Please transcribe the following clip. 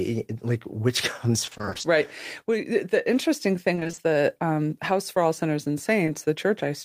like which comes first right well, the interesting thing is the um, house for all sinners and saints the church i